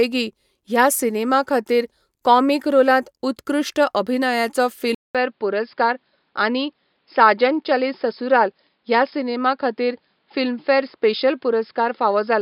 जायेगी' ह्या सिनेमा खातीर कॉमिक रोलांत उत्कृश्ट अभिनयाचो फिल्मफेअर पुरस्कार आनी 'साजन चले ससुराल' ह्या सिनेमा खातीर फिल्मफेअर स्पेशल पुरस्कार फावो जाला.